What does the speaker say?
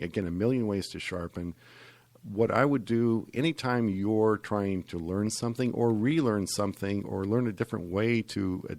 again, a million ways to sharpen. What I would do anytime you're trying to learn something or relearn something or learn a different way to